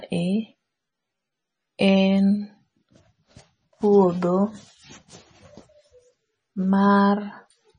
en puodho mar